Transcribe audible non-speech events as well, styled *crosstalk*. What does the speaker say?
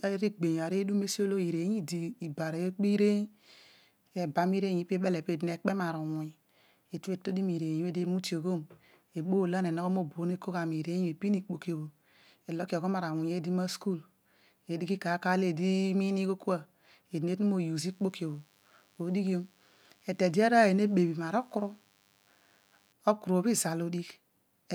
arudum egbeeny esi olo ari bol ariireeny esi *hesitation* obo eri ekpa ari ireeny idi eedi neba ebele, peedi oru okpe awuny olo peedi oru okpe awuny olo ke rool ireeny bho, peedi nerodi emu toghom eboolan onogho mo boobho ne ko gha mi ireeny bho epin ikpoki bho elokioyo awuny eedi masuul, edighi kar kar olo eedi imiin ighol kua oodi ne tu mo use ikpoki bho odighion etede arooy na beebh ma aro oku ru, okuru obho izal odigh